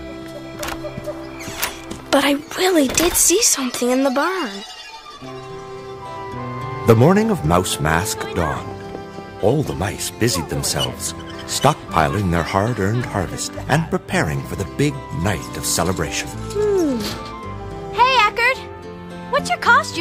But I really did see something in the barn. The morning of Mouse Mask dawned. All the mice busied themselves, stockpiling their hard earned harvest and preparing for the big night of celebration. Hmm. Hey, Eckard! What's your costume